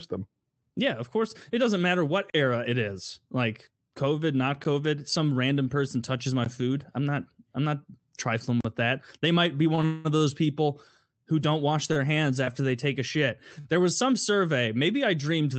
them. Yeah, of course. It doesn't matter what era it is. Like COVID, not COVID. Some random person touches my food. I'm not. I'm not trifling with that. They might be one of those people who don't wash their hands after they take a shit. There was some survey, maybe I dreamed